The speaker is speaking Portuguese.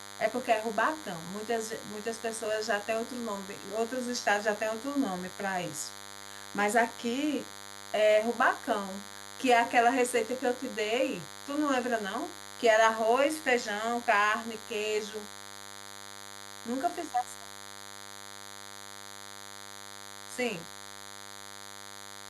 É porque é Rubatão. Muitas, muitas pessoas já têm outro nome, outros estados já têm outro nome para isso. Mas aqui é Rubacão, que é aquela receita que eu te dei. Tu não lembra, não? Que era arroz, feijão, carne, queijo. Nunca fizesse assim.